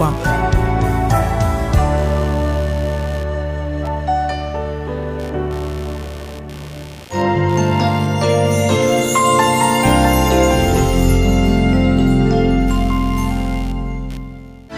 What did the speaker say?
столба.